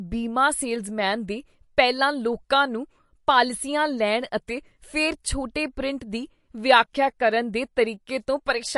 ਬੀਮਾ ਸੇਲਜ਼ਮੈਨ ਦੇ ਪਹਿਲਾਂ ਲੋਕਾਂ ਨੂੰ ਪਾਲਿਸੀਆਂ ਲੈਣ ਅਤੇ ਫਿਰ ਛੋਟੇ ਪ੍ਰਿੰਟ ਦੀ ਵਿਆਖਿਆ ਕਰਨ ਦੇ ਤਰੀਕੇ ਤੋਂ ਪਰੇਸ਼ਾਨ